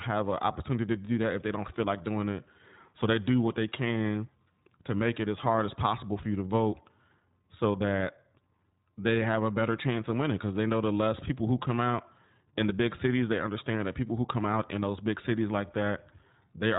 have an opportunity to do that if they don't feel like doing it. So they do what they can to make it as hard as possible for you to vote so that they have a better chance of winning because they know the less people who come out in the big cities, they understand that people who come out in those big cities like that, they